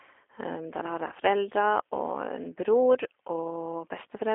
Der har jeg foreldre og en bror og besteforeldre.